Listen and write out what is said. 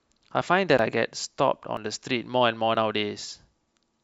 I find that I get stopped on the street more and more nowadays